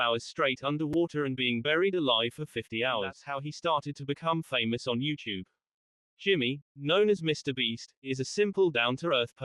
hours straight underwater and being buried alive for 50 hours. That's how he started to become famous on YouTube. Jimmy, known as Mr. Beast, is a simple down to earth